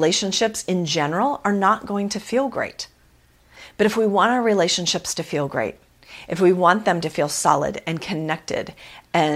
relationships in general are not going to feel great but if we want our relationships to feel great if we want them to feel solid and connected and